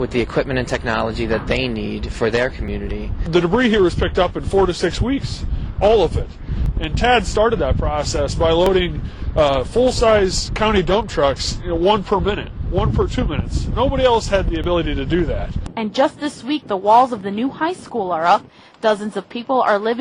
with the equipment equipment and technology that they need for their community. The debris here was picked up in four to six weeks, all of it. And Tad started that process by loading uh, full-size county dump trucks, you know, one per minute, one per two minutes. Nobody else had the ability to do that. And just this week, the walls of the new high school are up. Dozens of people are living